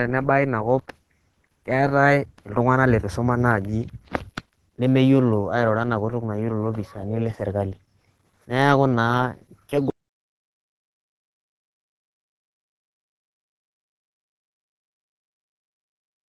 tenebaya inakop keetai iltunganak leitu isoma lemeyiolo airori ilopisaani leserkali Niaku naa kegol